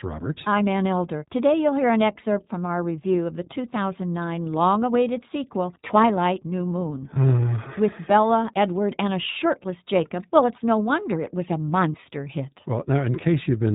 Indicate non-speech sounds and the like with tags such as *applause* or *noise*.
Roberts. I'm Ann Elder. Today you'll hear an excerpt from our review of the 2009 long awaited sequel, Twilight New Moon, *sighs* ah. with Bella, Edward, and a shirtless Jacob. Well, it's no wonder it was a monster hit. Well, now, in case you've been